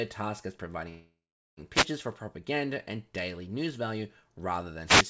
task as providing pictures for propaganda and daily news value rather than history.